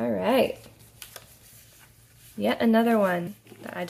All right. Yet another one that I